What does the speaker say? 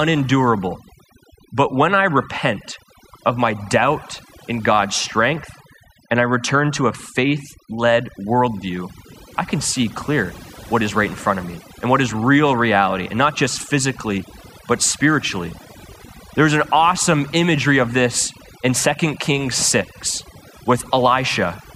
unendurable. But when I repent of my doubt in God's strength and I return to a faith led worldview, I can see clear what is right in front of me and what is real reality, and not just physically, but spiritually. There's an awesome imagery of this in 2 Kings 6 with Elisha